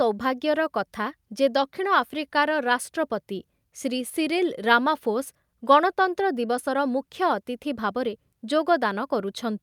ସୌଭାଗ୍ୟର କଥା ଯେ ଦକ୍ଷିଣ ଆଫ୍ରିକାର ରାଷ୍ଟ୍ରପତି ଶ୍ରୀ ସିରିଲ୍ ରାମାଫୋସ୍ ଗଣତନ୍ତ୍ର ଦିବସର ମୁଖ୍ୟଅତିଥି ଭାବରେ ଯୋଗଦାନ କରୁଛନ୍ତି